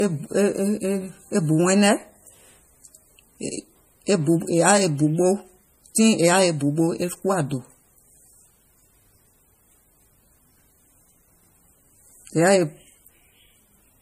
e e e bù wɛiŋ nɛ̀ è è è yaà e bù ɓou, tiŋ è yaà e bù ɓou, e kuwa dò,